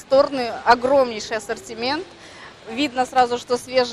просторный, огромнейший ассортимент – Видно сразу, что свежее